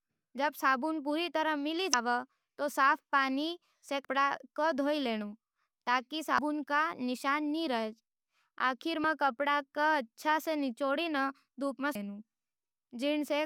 जद साबुन पूरी तरह मिल जावै, तो साफ पानी सैं कपड़ा को धोई लेनू ताकि साबुन के निशान ना रहैं। आखिर में, कपड़ा ने अच्छी तरह निचोड़ के धूप में सुखाव, जिणसें